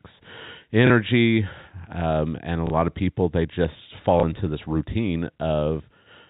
energy, um, and a lot of people they just fall into this routine of